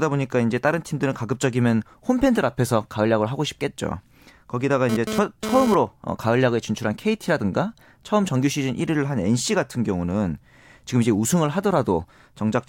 보니까 이제 다른 팀들은 가급적이면 홈팬들 앞에서 가을 야구를 하고 싶겠죠. 거기다가 이제 처, 음으로 어, 가을 야구에 진출한 KT라든가 처음 정규 시즌 1위를 한 NC 같은 경우는 지금 이제 우승을 하더라도 정작지